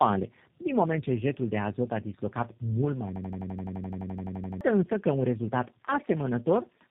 moale, din moment ce jetul de azot a dislocat mult mai Iată însă că un rezultat asemănător